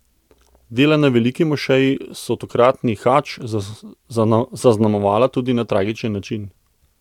Dela na Veliki mošeji so tokratni hadž zaznamovala tudi na tragičen način.